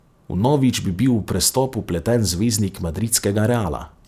Vnovič bi bil v prestop vpleten zvezdnik madridskega Reala.